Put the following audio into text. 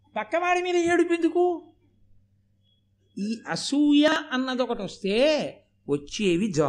పక్కవాడి మీద ఏడుపెందుకు ఈ అసూయ అన్నది ఒకటి వస్తే వచ్చేవి